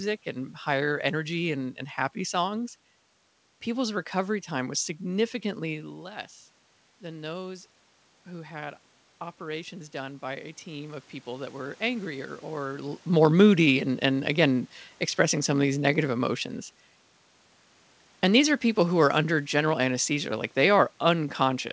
music and higher energy and, and happy songs people's recovery time was significantly less than those who had operations done by a team of people that were angrier or more moody and, and again expressing some of these negative emotions and these are people who are under general anesthesia like they are unconscious